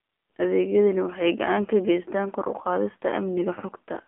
Adeegyadani waxay gacan ka geystaan ??kor u qaadista amniga xogta.